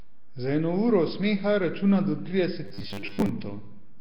Za eno uro smeha računa do trideset tisoč funtov.